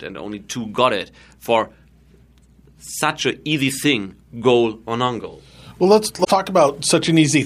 and only two got it for such an easy thing, goal or non-goal. Well, let's talk about such an easy